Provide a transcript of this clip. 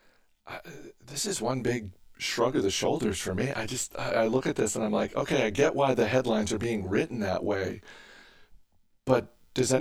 this is one big shrug of the shoulders for me. I just I look at this and I'm like, okay, I get why the headlines are being written that way, but does